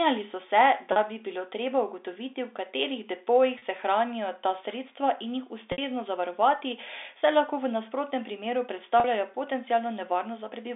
Strinjali so se, da bi bilo treba ugotoviti, v katerih depojih se hranijo ta sredstva, in jih ustrezno zavarovati, saj lahko v nasprotnem primeru predstavljajo potencialno nevarnost za